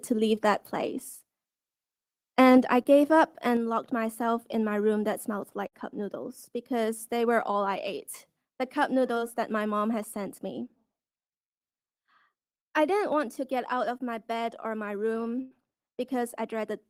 to leave that place. And I gave up and locked myself in my room that smelled like cup noodles because they were all I ate the cup noodles that my mom had sent me. I didn't want to get out of my bed or my room because I dreaded